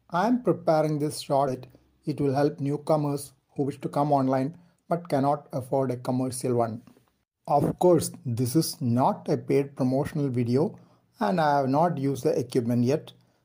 I am preparing this short that it will help newcomers who wish to come online but cannot afford a commercial one. Of course, this is not a paid promotional video and I have not used the equipment yet